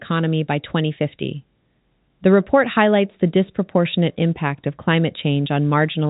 economy by 2050. The report highlights the disproportionate impact of climate change on marginalized